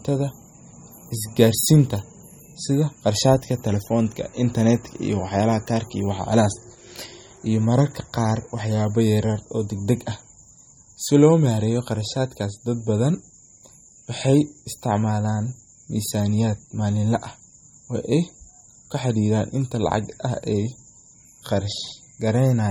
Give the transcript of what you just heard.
iskarsintaa iyo qarshatka talephonka internet iyo waxyalaha karka iyo waxyalaha iyo mararka qaar waxyala yaryar oo degdeg aah, si lo mareyoh qarashtkas bathan waxay isticmalan misaniyat Malin laa aah oo eh kuxarirah inta lacag ay qarashkareynayan